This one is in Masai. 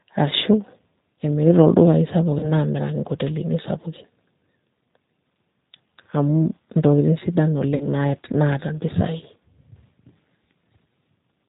ashu emiri toldukai sapukin aamiraki nkotelini sapukin amu ntokitin sidan oleng' naata mpisai.